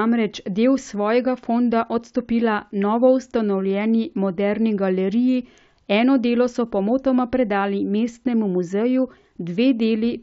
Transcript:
namreč del svojega fonda odstopila novoustanovljeni Moderni galeriji, eno delo so pomotoma predali Mestnemu muzeju, dve deli